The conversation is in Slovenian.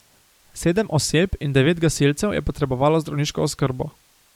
Sedem oseb in devet gasilcev je potrebovalo zdravniško oskrbo.